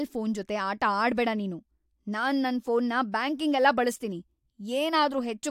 Phone ಜೊತೆ ಆಟ ಆಡ್ಬೇಡ ನೀನು. ನಾನ್‌ ನನ್ ಫೋನ್‌ನ ಬ್ಯಾಂಕಿಂಗ್‌ಗೆಲ್ಲ ಬಳಸ್ತೀನಿ. ಏನಾದ್ರೂ